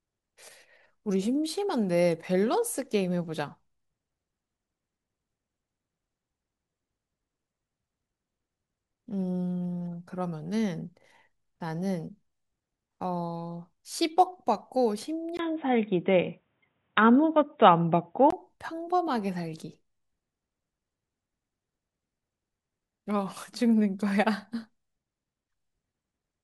우리 심심한데 밸런스 게임 해보자. 음, 그러면은 나는 어 10억 받고 10년 살기 대 아무것도 안 받고 평범하게 살기. 어, 죽는 거야.